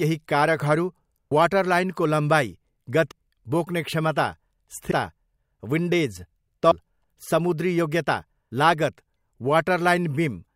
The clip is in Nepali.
केही कारकहरू वाटरलाइनको लम्बाइ, गति, बोक्ने क्षमता, स्थिरता, विन्डेज, तौल, समुद्री योग्यता, लागत, वाटरलाइन बिम,